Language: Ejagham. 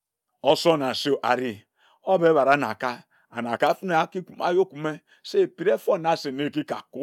osor na osur areh oba ebare anakai, anakai fene akikum ayokume se pere mfor na ekikak